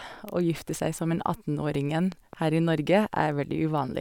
Å gifte seg som en attenåringen her i Norge er veldig uvanlig.